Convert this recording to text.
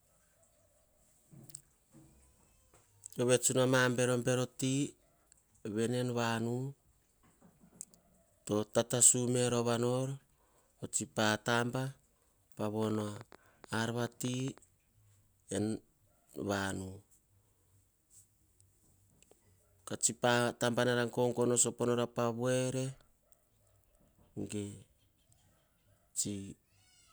Vets mu ama berobeero ti en vanu tatasu me rova nor otsi pataba. Pa von atavi en vanu ko tsi patabana nara gogono sopo nora pa voere, ge